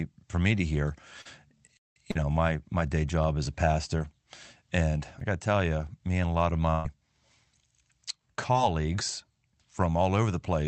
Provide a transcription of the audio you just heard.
for me to hear. You know, my my day job is a pastor, and I got to tell you, me and a lot of my colleagues from all over the place